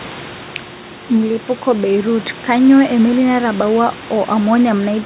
Mlipuko Beirut:kanyio emeli natabawua o Amonium